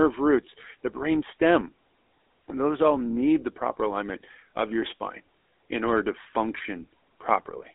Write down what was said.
nerve roots, the brain stem. Those all need the proper alignment of your spine in order to function properly.